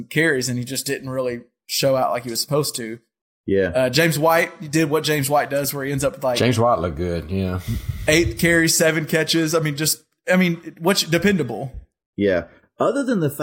carries, and he just didn't really show out like he was supposed to. Yeah, uh, James White did what James White does, where he ends up with like James White looked good. Yeah, eight carries, seven catches. I mean, just I mean, what's dependable? Yeah. Other than the